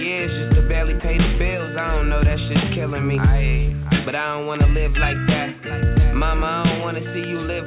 years just to barely pay the bills. I don't know, that shit's killing me. I, I, but I don't wanna live like that. Mama, I don't wanna see you live